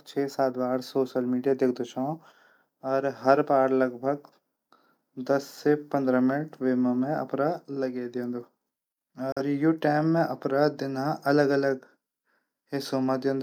Social media दिखदू छौः। हर बार लगभग दस से पंद्रह मिनट वेमा लगै दींदू।। यू टैम मि अपडा दिना अलग अलग हिस्सो मा